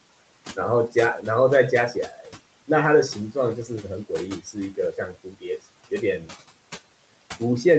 然后加然后再加起来，那它的形状就是很诡异，是一个像蝴蝶，有点无限